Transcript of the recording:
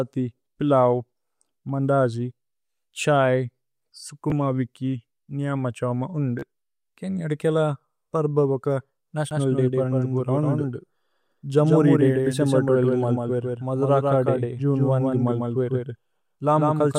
Pilau, mandazi, ഛ്ഹൈ, sukuma wiki, nyama choma ഉന്ദു। കേന്യദ കേല പര്ബ ബക നതിഓനല് ദയ് പരന്ദ പുര ഉന്ദു। ജമുരി ദയ് ദേചേമ്ബേര് പത്ത് രണ്ട് ഗമ അല്പു ഏരു। മദുരക ദയ് ജുനേ ഒന്ന് ഗമ അല്പു ഏരു। ലമ്